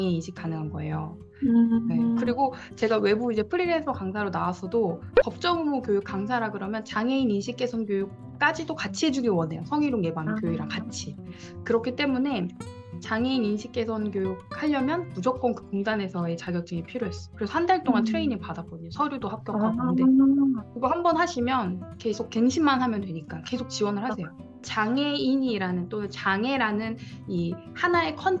이식 가능한 거예요. 음. 네. 그리고 제가 외부 이제 프리랜서 강사로 나왔어도 법정 의무 교육 강사라 그러면 장애인 인식 개선 교육 예방까지도 같이 해주길 원해요. 성희롱 예방 아. 교육이랑 같이. 그렇기 때문에 장애인 인식 개선 교육 하려면 무조건 그 공단에서의 자격증이 필요했어. 그래서 한 달 동안 음. 트레이닝 받았거든요. 서류도 합격하고. 아. 데 그거 한번 하시면 계속 갱신만 하면 되니까 계속 지원을 하세요. 아. 장애인이라는 또는 장애라는 이 하나의